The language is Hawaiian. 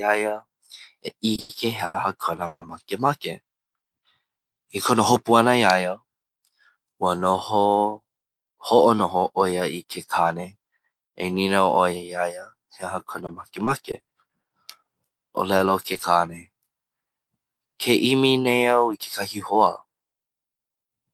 iā ia e ʻike he aha kona makemake. I kona hopu ana iā ia, ua hoʻonoho ʻo ia i ke kāne a nīnau ʻo ia iā ia he aha kou makemake? ʻŌlelo ke kāne ke ʻimi nei au i kekahi hoa.